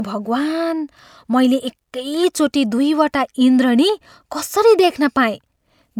भगवान्, मैले एकैचोटि दुईवटा इन्द्रेणी कसरी देख्न पाएँ?